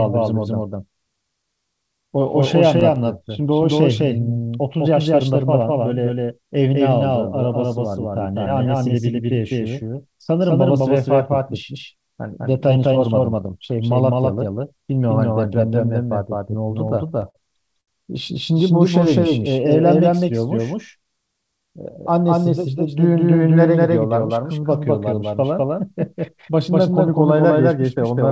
ev aldı bizim oradan. O, o şeyi anlattı. Şimdi o şey hmm, 30 yaşlarında falan böyle evini aldı. Arabası var bir tane. Annesiyle birlikte yaşıyor. Sanırım babası vefat etmiş. Hani detayını sormadım. Şey Malatyalı. Bilmiyorum hani depremden mi vefat etti ne oldu da. Ş- Şimdi bu şeymiş. e, evlenmek istiyormuş. Annesiyle işte düğün düğünlere gidiyorlarmış, kız bakıyorlarmış falan. Başından komik olaylar geçmiş de onları